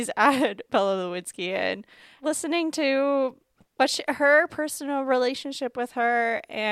add Bella Lewitzky in? Listening to what she, her personal relationship with her